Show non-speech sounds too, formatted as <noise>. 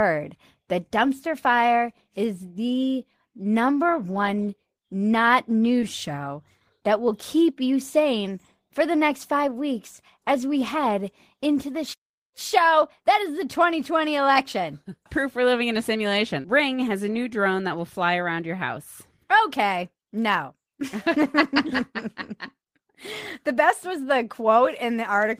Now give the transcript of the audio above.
word the dumpster fire is the number one not news show that will keep you sane for the next five weeks as we head into the show that is the 2020 election. <laughs> Proof we're living in a simulation. Ring has a new drone that will fly around your house. Okay. No. <laughs> <laughs> the best was the quote in the article,